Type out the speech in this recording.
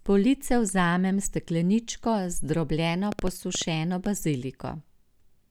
police vzamem stekleničko z zdrobljeno posušeno baziliko.